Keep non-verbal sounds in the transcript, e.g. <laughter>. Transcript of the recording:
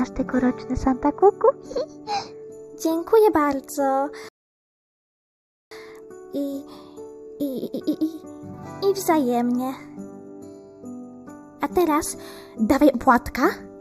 tegoroczny Santa Kuku. <laughs> Dziękuję bardzo. I, i, i, i, i wzajemnie. A teraz dawaj opłatka,